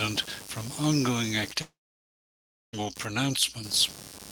from ongoing activities formal pronouncements.